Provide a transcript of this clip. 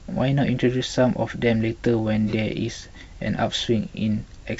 why not introduce some of them later when there is an upswing in